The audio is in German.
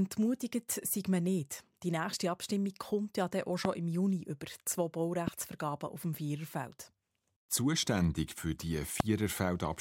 entmutigend sind wir nicht. Die nächste Abstimmung kommt ja dann auch schon im Juni über zwei Baurechtsvergaben auf dem Viererfeld. Zuständig für die Viererfeldabstimmung